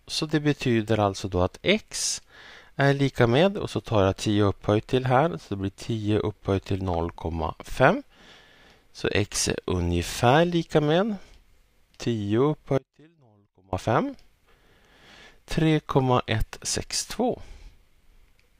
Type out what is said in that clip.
Så det betyder alltså då att X är lika med och så tar jag 10 upphöjt till här så det blir 10 upphöjt till 0,5. Så x är ungefär lika med 10 upphöjt 0,5. 3,162.